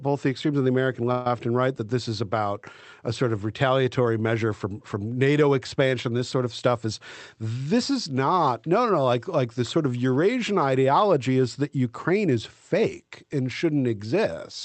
both the extremes of the American left and right, that this is about a sort of retaliatory measure from, from NATO expansion, this sort of stuff is this is not no no no like like the sort of Eurasian ideology is that Ukraine is fake and shouldn't exist.